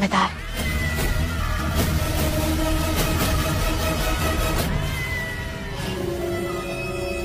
जिम्मेदार